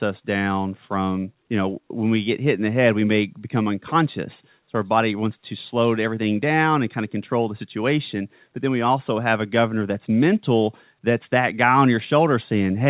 us down from you know when we get hit in the head we may become unconscious so our body wants to slow everything down and kind of control the situation. But then we also have a governor that's mental, that's that guy on your shoulder saying,